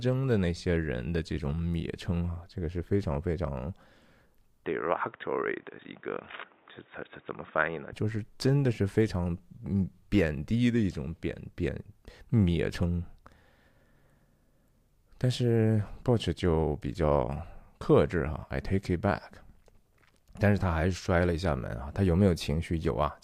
征的那些人的这种蔑称啊，这个是非常非常 derogatory 的一个，这这这怎么翻译呢？就是真的是非常嗯贬低的一种贬贬蔑称。但是 b u t c h 就比较克制哈，I take it back。但是他还是摔了一下门啊！他有没有情绪？有啊！